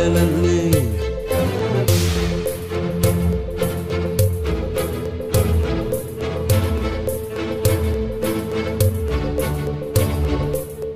silently